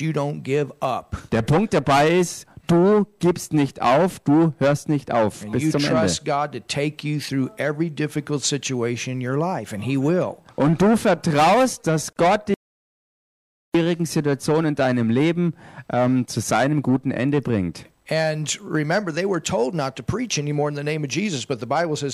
Der Punkt dabei ist, du gibst nicht auf, du hörst nicht auf and bis zum Ende. Und du vertraust, dass Gott dich schwierigen Situation in deinem Leben ähm, zu seinem guten Ende bringt. And remember, they were told not to preach anymore in the name of Jesus, but the Bible says